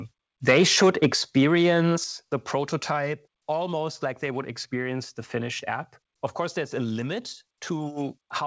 They should experience the prototype almost like they would experience the finished app. Of course, there's a limit to how